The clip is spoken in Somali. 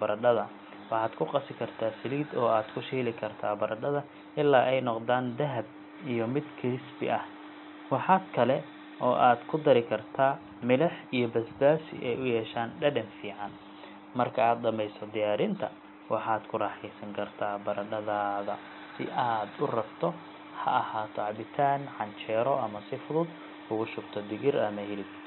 baradhada, waxaad ku qasi kartaa saliid oo aad ku shiili kartaa baradhada ilaa ay noqdaan dahab iyo mid crispy ah. Waxa kale oo aad ku dari kartaa milix iyo basbaas si ay u yeeshaan dhadhan fiican. Marka aad dhamayso diyaarinta, waxaad ku raaxeysan kartaa baradhadaada sida aad u rabto, ha ahaato cabitaan, canjeero, ama si fudud ugu shubto digir ama hilib.